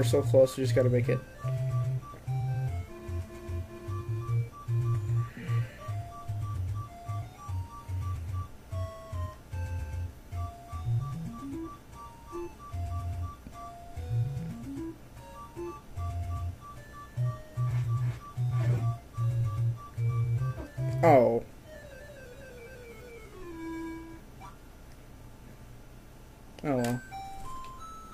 so close, we just gotta make it. Oh. Oh well.